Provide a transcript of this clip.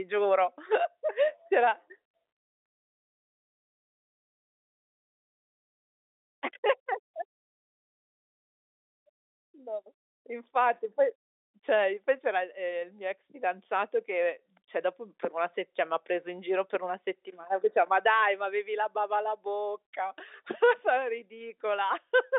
giuro. C'era... No, infatti, poi, cioè, poi c'era eh, il mio ex fidanzato che cioè, dopo per una se- cioè, mi ha preso in giro per una settimana, che diceva, ma dai, ma avevi la bava alla bocca, sono ridicola.